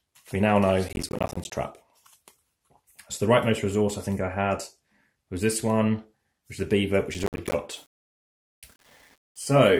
we now know he's got nothing to trap. So the rightmost resource I think I had was this one, which is the beaver, which he's already got. So